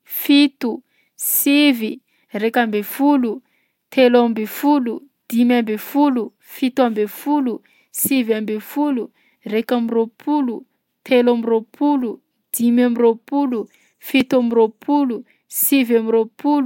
fito, sivy, raika amby folo, telo amby folo, dimy amby folo, fito amby folo, sivy amby folo, raika am'roapolo, telo am'roapolo, dimy am'roapolo, fito am'roapolo, sivy am'roapolo,